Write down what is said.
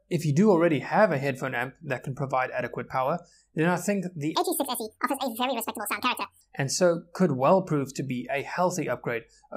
if you do already have a headphone amp that can provide adequate power, then I think the HE6 SE offers a very respectable sound character and so could well prove to be a healthy upgrade